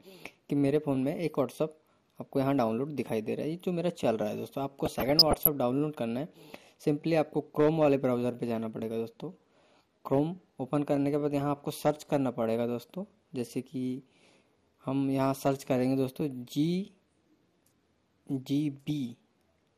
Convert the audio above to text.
हैं कि मेरे फ़ोन में एक व्हाट्सअप आपको यहाँ डाउनलोड दिखाई दे रहा है ये जो मेरा चल रहा है दोस्तों आपको सेकेंड व्हाट्सअप डाउनलोड करना है सिंपली आपको क्रोम वाले ब्राउज़र पर जाना पड़ेगा दोस्तों क्रोम ओपन करने के बाद यहाँ आपको सर्च करना पड़ेगा दोस्तों जैसे कि हम यहाँ सर्च करेंगे दोस्तों जी जी बी